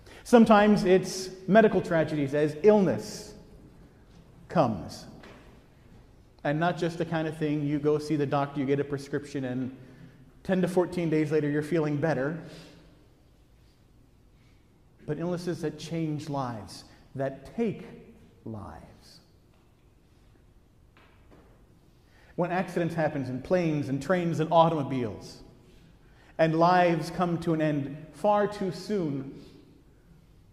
Sometimes it's medical tragedies, as illness comes. And not just the kind of thing you go see the doctor, you get a prescription, and 10 to 14 days later you're feeling better but illnesses that change lives, that take lives. When accidents happen in planes and trains and automobiles, and lives come to an end far too soon,